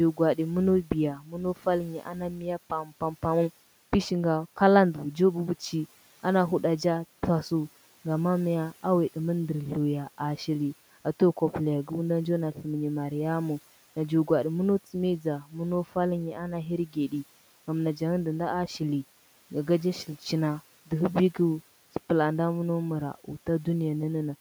gwaaɗi mɚno biya mɚno falɚkyi ana miya pam pam pamu pɚshingo kalandu jo bupuchi ana huɗacha tuasu ngama mya a uyaɗɚmɚn ndɚr dluya a shili a tuwa gwablegu nda njo na tlɚmɚnyi maryamu najo gwaaɗi mɚno tsɚmiyadza mɚno falingyi ana hirgeɗi, ngam najangɚ ndɚnda a shili aga jo shil chinda dɚhɚ biki nɚ sɚplaa nda mɚno mɚra, o ta duniya mɚnnɚnai n